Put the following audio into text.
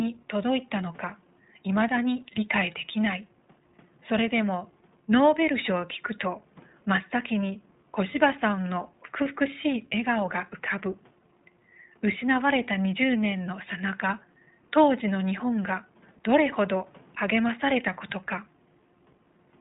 に届いたのか未だに理解できない。それでもノーベル賞を聞くと真っ先に小芝さんの福々しい笑顔が浮かぶ。失われた20年のさなか、当時の日本がどれほど励まされたことか。